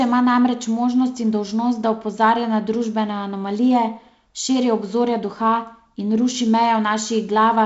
ima namreč možnost in dolžnost, da opozarja na družbene anomalije, širi obzorja duha in ruši meje v naših glavah,